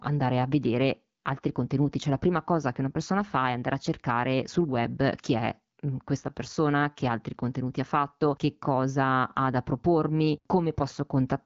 andare a vedere altri contenuti, cioè la prima cosa che una persona fa è andare a cercare sul web chi è Mm, questa persona, che altri contenuti ha fatto, che cosa ha da propormi, come posso